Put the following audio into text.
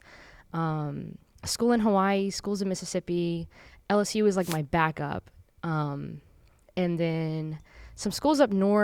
um, school in Hawaii, schools in Mississippi. LSU was like my backup. Um, and then some schools up north,